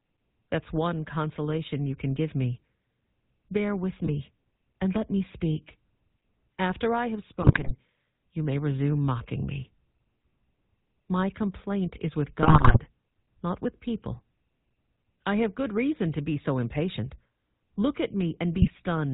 That's one consolation you can give me. Bear with me and let me speak. After I have spoken, you may resume mocking me. My complaint is with God, not with people. I have good reason to be so impatient. Look at me and be stunned.